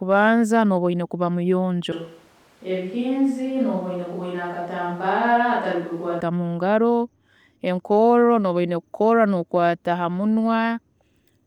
ekyokubanza nooba oyine kuba muyonjo, ebihinzi noba oyine kuba nakatambaara hatari kubikwaata mungarao, enkorro noba oyina kokoorra nokwata hamunwa,